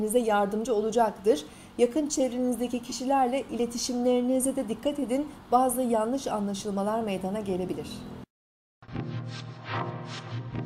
yardımcı olacaktır. Yakın çevrenizdeki kişilerle iletişimlerinize de dikkat edin. Bazı yanlış anlaşılmalar meydana gelebilir.